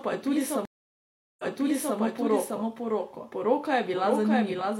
Opisal pa je tudi samo poroko: "Poroka je bila zanimiva.